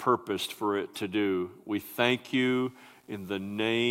purposed for it to do. We thank you in the name